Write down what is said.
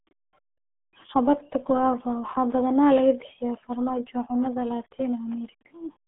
Xabagta Guava waxaa badanaa lagu bixiyaa farmaajo cunnada Laatiin Ameerika.